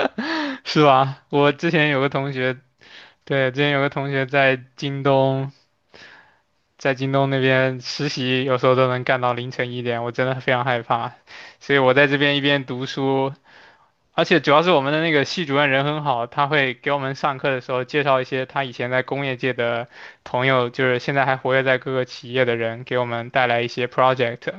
是吧？我之前有个同学，对，之前有个同学在京东。在京东那边实习，有时候都能干到凌晨一点，我真的非常害怕。所以我在这边一边读书，而且主要是我们的那个系主任人很好，他会给我们上课的时候介绍一些他以前在工业界的朋友，就是现在还活跃在各个企业的人，给我们带来一些 project，